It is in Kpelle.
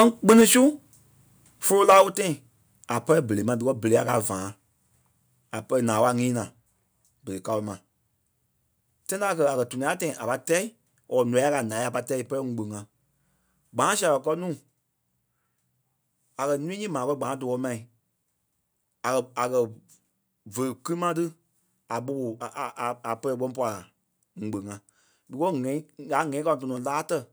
kpini su fólo la ɓo tãi a pɛlɛ bere ma becasue bere a kɛ̀ a vãá. A pe naa ɓé a nyîi naa bere kao ma. Tãi ta a kɛ̀ a kɛ̀ tuna ya tãi a pâi tɛ̀ or nɔii a kɛ̀ a ǹáɣɛɛ a pai tɛ̀ e pɛlɛ ŋugbe-ŋa. Gbana sale kɛ́ nuu a kɛ̀ núu nyii ma kɔ gbana tɔɔ̂i ma a kɛ̀ a kɛ̀ ve kima ti a ɓɔbɔ a- a- a- a- pɛlɛ kpɔŋ pɔra ŋugbe-ŋa because ŋ̀ɛ́i gaa ŋ̀ɛ́i kao tɔnɔ laa tɛi